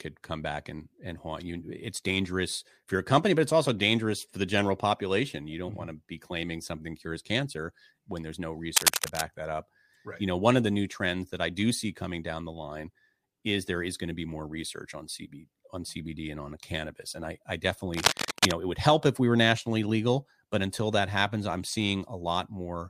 could come back and and haunt you. It's dangerous for your company, but it's also dangerous for the general population. You don't mm-hmm. want to be claiming something cures cancer when there's no research to back that up. Right. You know, one of the new trends that I do see coming down the line is there is going to be more research on CBD on CBD and on cannabis. And I, I definitely, you know, it would help if we were nationally legal, but until that happens, I'm seeing a lot more